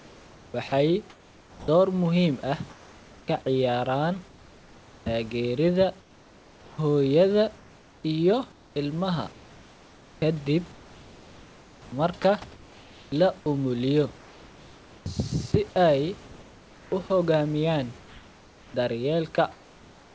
waxee dor muhiim ah ka ciyaran tagerida hoyada iyo ilmaha kadiib marka laumuliyo si ee u hogamiyan daryelka